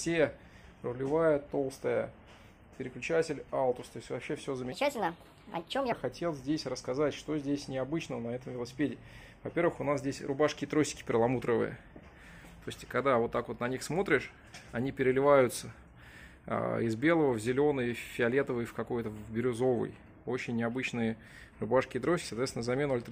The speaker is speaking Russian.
рулевая толстая, переключатель Altus. То есть вообще все замечательно. О чем я хотел здесь рассказать, что здесь необычного на этом велосипеде. Во-первых, у нас здесь рубашки и тросики перламутровые. То есть, когда вот так вот на них смотришь, они переливаются э, из белого в зеленый, в фиолетовый, в какой-то в бирюзовый. Очень необычные рубашки и тросики. Соответственно, замену